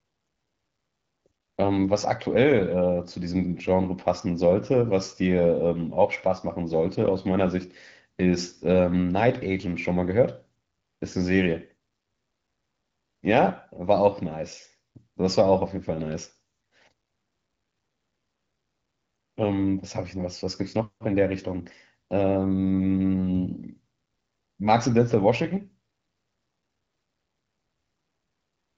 Ähm, was aktuell äh, zu diesem Genre passen sollte, was dir ähm, auch Spaß machen sollte, aus meiner Sicht, ist ähm, Night Agent. Schon mal gehört? Ist eine Serie. Ja, war auch nice. Das war auch auf jeden Fall nice. Ähm, was habe ich denn? Was, was gibt's noch in der Richtung? Ähm, magst du Denzel Washington?